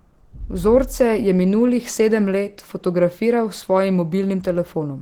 Vzorce je minulih sedem let fotografiral s svojim mobilnim telefonom.